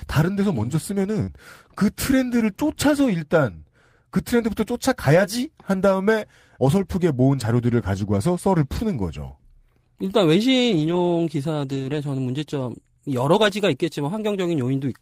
다른 데서 먼저 쓰면은 그 트렌드를 쫓아서 일단 그 트렌드부터 쫓아가야지 한 다음에 어설프게 모은 자료들을 가지고 와서 썰을 푸는 거죠. 일단 외신 인용 기사들의 저는 문제점 여러 가지가 있겠지만 환경적인 요인도